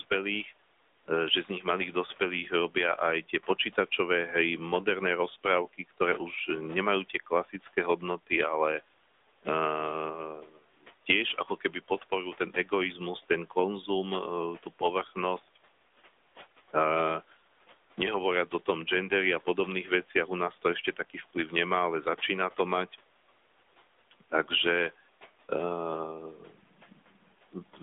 dospelých, e, že z nich malých dospelých robia aj tie počítačové hej moderné rozprávky, ktoré už nemajú tie klasické hodnoty, ale uh, Eh, tiež ako keby podporujú ten egoizmus, ten konzum, eh, tú povrchnosť. Eh, nehovoriac o tom genderi a podobných veciach, u nás to ešte taký vplyv nemá, ale začína to mať. Takže